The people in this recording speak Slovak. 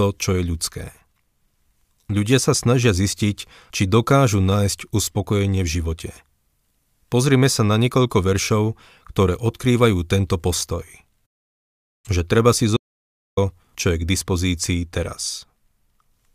to, čo je ľudské. Ľudia sa snažia zistiť, či dokážu nájsť uspokojenie v živote. Pozrime sa na niekoľko veršov, ktoré odkrývajú tento postoj. Že treba si zobrať čo je k dispozícii teraz.